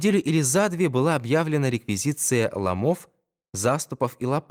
неделю или за две была объявлена реквизиция ломов – заступов и